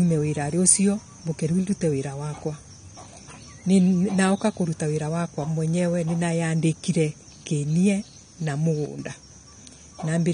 nyume wirari ucio mbuke riu ndute wira wakwa. Nauka kuruta wira wakwa mwenyewe nineyandikiria kiirie na mugunda. Ninambiririe